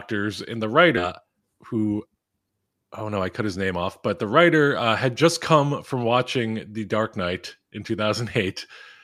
Doctors, and the writer, uh, who, oh no, I cut his name off, but the writer uh, had just come from watching The Dark Knight in 2008,